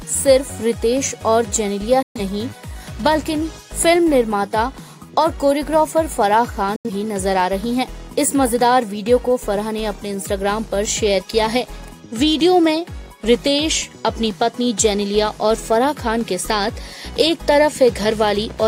सिर्फ रितेश और जेनेलिया नहीं बल्कि फिल्म निर्माता और कोरियोग्राफर फराह खान भी नजर आ रही हैं। इस मजेदार वीडियो को फराह ने अपने इंस्टाग्राम पर शेयर किया है वीडियो में रितेश अपनी पत्नी जेनिलिया और फराह खान के साथ एक तरफ है घर वाली और